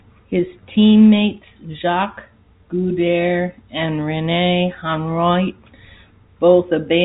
His team-mates Jacques Guders and Rene Hanriot both